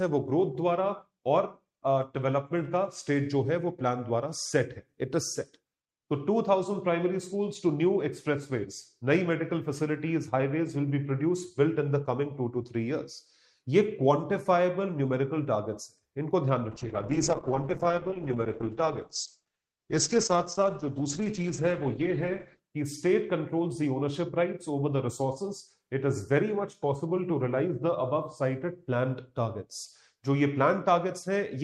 है वो ग्रोथ द्वारा और डेवलपमेंट uh, का स्टेट जो है वो प्लान द्वारा सेट है इट इज सेट तो 2000 primary schools two new expressways नई medical facilities highways will be produce built in the coming two to three years ये क्वांटिफाइबल न्यूमेरिकल टारगेट्स हैं इनको ध्यान रखिएगा these are quantifiable numerical targets इसके साथ साथ जो दूसरी चीज है वो ये है कि state control the ownership right over the resources it is very much possible to realise the above cited plan targets जो ये प्लान टारगेट्स हैं ये